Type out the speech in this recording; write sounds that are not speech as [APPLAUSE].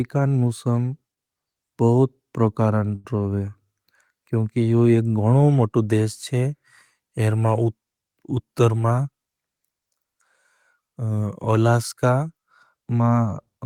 मुसम बहुत प्रकारन रोवे। क्योंकि यो एक गणों मोटु देश छे। एर मा उत्तर मा [HESITATION] ओलास्का मा